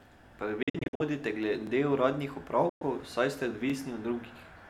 Previdni bodite glede uradnih opravkov, saj ste odvisni od drugih.